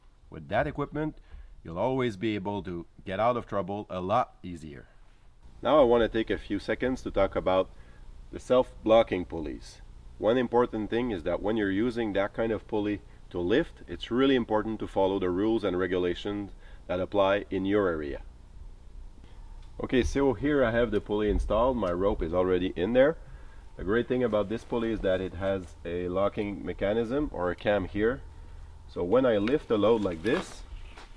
With that equipment, you'll always be able to get out of trouble a lot easier. Now I want to take a few seconds to talk about the self-blocking pulleys. One important thing is that when you're using that kind of pulley to lift, it's really important to follow the rules and regulations that apply in your area. Okay, so here I have the pulley installed. My rope is already in there. The great thing about this pulley is that it has a locking mechanism or a cam here. So when I lift the load like this,